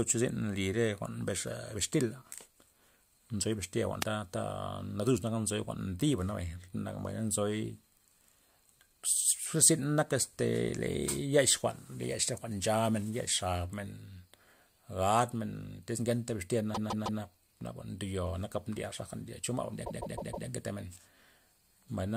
lud cho zyn nli re jwa'n mbesxa' bixtila', nzoy bixtia jwa'nta ta naduz naka, nzoy jwa'n di'bana nabay na mbay nzoy sss re irzin naka este ley yax jwa'n ley yach re jwa'n nchamen, yex xabmen, gadmen tyz ngeta bixti'ana naba ndoya'a kab ndya zaja cho ma'ba ndye nketemen, mbay na